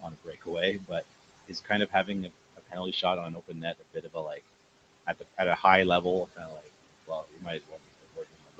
on a breakaway, but is kind of having a, a penalty shot on an open net a bit of a like, at the at a high level, kind of like, well, you might as well just award them a goal.